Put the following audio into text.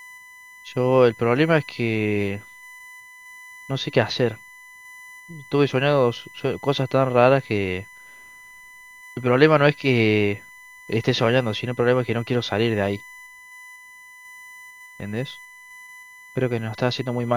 Yo, el problema es que no sé qué hacer. Estuve soñando s- so- cosas tan raras que el problema no es que esté soñando, sino el problema es que no quiero salir de ahí. ¿Entendés? Creo que nos está haciendo muy